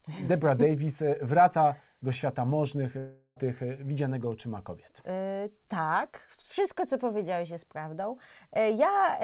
Debra Davis wraca do świata możnych, bogatych, widzianego oczyma kobiet. Yy, tak, wszystko co powiedziałeś jest prawdą. Yy, ja